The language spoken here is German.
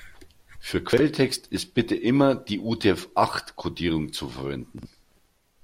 Für Quelltext ist bitte immer die UTF-acht-Kodierung zu verwenden.